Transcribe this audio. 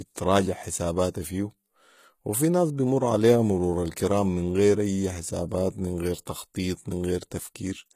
وبتراجع حساباتا فيو وفي ناس بيمر عليها مرور الكرام من غير اي حسابات من غير تخطيط من غير تفكير